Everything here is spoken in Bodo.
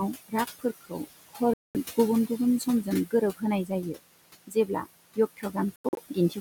रागफोरखौ हरनि गुबुन गुबुन समजों गोरोबहोनाय जायो, जेब्ला यक्षगानखौ दिन्थिफुंनाय